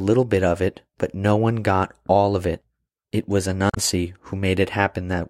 little bit of it, but no one got all of it. It was Anansi who made it happen that